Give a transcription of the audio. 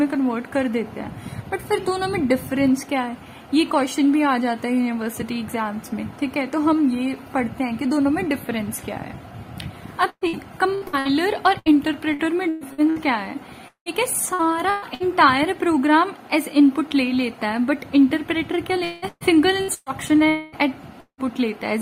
में कन्वर्ट कर देते हैं बट फिर दोनों में डिफरेंस क्या है ये क्वेश्चन भी आ जाता है यूनिवर्सिटी एग्जाम्स में ठीक है तो हम ये पढ़ते हैं कि दोनों में डिफरेंस क्या है अब सी कंपाइलर और इंटरप्रेटर में डिफरेंस क्या है ठीक है सारा इंटायर प्रोग्राम एज इनपुट ले लेता है बट इंटरप्रेटर क्या लेता है single instruction and at input लेता है एज